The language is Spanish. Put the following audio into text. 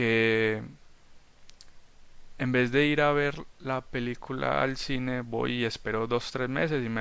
que en vez de ir a ver la película al cine, voy y espero dos, tres meses y me